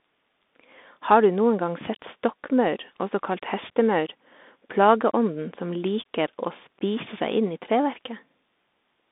Har du noen gang sett stokkmaur , også kalt hestemaur, plageånden som liker å spise seg inn i treverket?